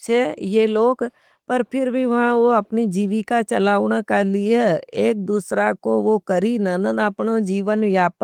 छे ये लोग। पर फिर भी वो अपनी जीविका चलौना के लिए एक दूसरा को वो कड़ी ना ना। अपना जीवन यापन